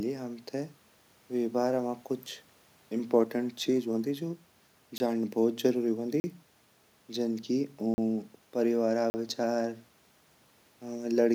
हमते वेगा बारे मा कुछ इम्पोर्टेन्ट चीज़ वोन्दि जो हमते जांड भोत ज़रूरी वोंदी जन की ऊंगा परिवारा विचार अर